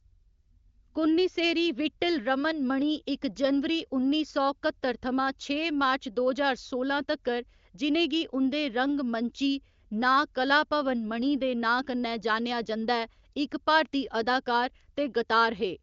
कुन्निसेरी वीट्टिल रमन मणि इक जनवरी उन्नी सौ कत्तर थमां छे मार्च दो ज्हार सोलां तक्कर, जि'नें गी उं'दे रंग मंच्ची नांऽ कलाभवन मणि दे नांऽ कन्नै जानेआ जंदा ऐ, इक भारती अदाकार ते गतार हे।